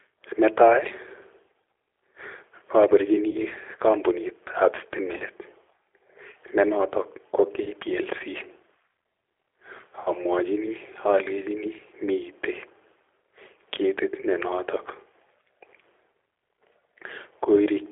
Netai abirchini kampunit ap stimet ne notok ko kplc amuachini alechini mitei ketit ne notok koirikto